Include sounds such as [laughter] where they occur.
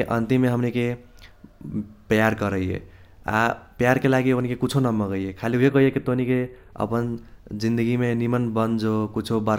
अन्तिममे हमनिके [hesitation] प्यार करैये। आ प्यारके लागि कुछो नमगैये खाली ओहि कहै की तोनिके अपन जिन्दगीमे निमन बन्जो, कुछो